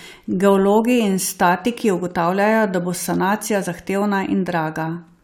Geologi in statiki ugotavljajo, da bo sanacija zahtevna in draga.